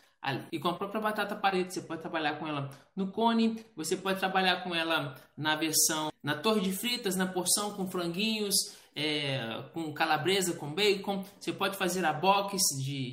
ali. E com a própria batata palito você pode trabalhar com ela no cone, você pode trabalhar com ela na versão, na torre de fritas, na porção com franguinhos, é, com calabresa, com bacon, você pode fazer a box de,